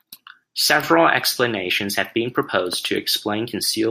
Several explanations have been proposed to explain concealed